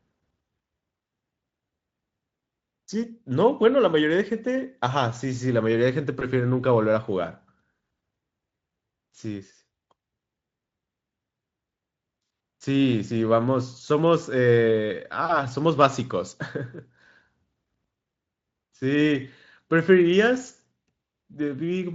Sí, no, bueno, la mayoría de gente, ajá, sí, sí, la mayoría de gente prefiere nunca volver a jugar. Sí, sí, sí, sí, vamos, somos, eh, ah, somos básicos. Sí, ¿preferirías, the BB